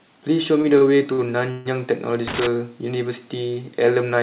please show me the way to Nanyang Technological University Alumni